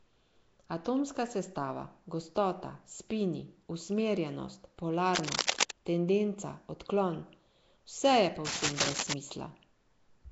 Atomska sestava, gostota, spini, usmerjenost, polarnost, tendenca, odklon, vse je povsem brez smisla.